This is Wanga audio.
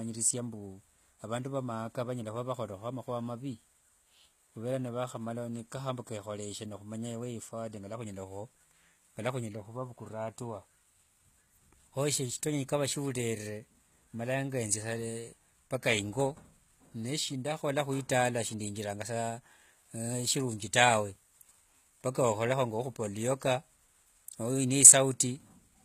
khumanyirisia mbu, avandu va maaka vanyala khuva nivakholetekho makhua mavi? Khuvera nivakhamala, nikava kekholeshe, nikhumanya way forward ngaluakhanya khuvavukukulrira atua. Kho shitonye shiva shiurere, malanga thiasa mpaka ingo. Ndakhola khwitala, sithingirasa shirunji tawe. Mpaka ovekho ngo ukhupa oluoka, noinia isauti